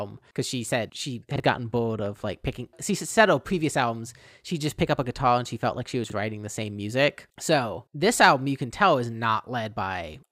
album because she said she had gotten bored of like picking. She said, "Oh, previous albums, she just pick up a guitar and she felt like she was writing the same music." So this album, you can tell, is not led by